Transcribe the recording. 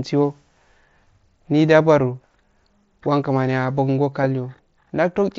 mensiyo. ni dabbar fwan kumani abongo kallyo ndaktougisiyo